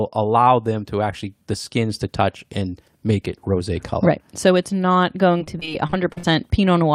allow them to actually the skins to touch and make it rosé color. Right. So it's not going to be 100% Pinot